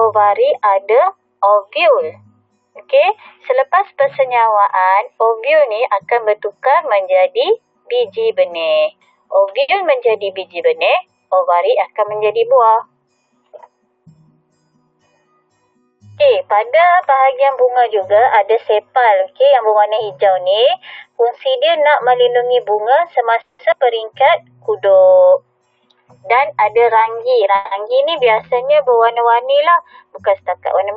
ovari ada ovule. Okey, selepas persenyawaan, ovule ni akan bertukar menjadi biji benih. Ovule menjadi biji benih, ovari akan menjadi buah. pada bahagian bunga juga ada sepal okey yang berwarna hijau ni fungsi dia nak melindungi bunga semasa peringkat kuduk dan ada ranggi. Ranggi ni biasanya berwarna-warni lah. Bukan setakat warna